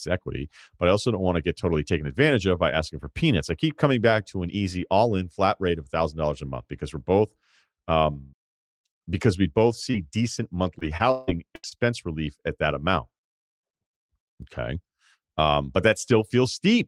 equity. But I also don't want to get totally taken advantage of by asking for peanuts. I keep coming back to an easy all in flat rate of $1,000 a month because we're both. Um, because we both see decent monthly housing expense relief at that amount. Okay. Um, but that still feels steep